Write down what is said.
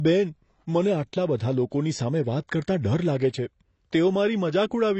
બેન, મને આટલા બધા લોકોની સામે વાત કરતાં ડર લાગે છે. તેઓ મારી મજાક ઉડાવી